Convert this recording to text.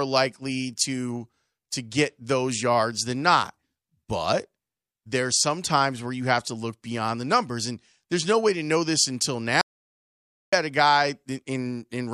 likely to to get those yards than not. But there's some times where you have to look beyond the numbers, and there's no way to know this until now had a guy in in